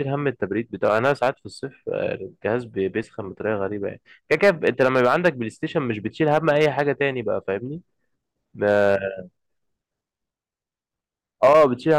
هم التبريد بتاعه يعني انا ساعات في الصيف آه، الجهاز بي- بيسخن بطريقه غريبه يعني كده كده انت لما يبقى عندك بلاي ستيشن مش بتشيل هم اي حاجه تاني بقى فاهمني ما- اه بتشيل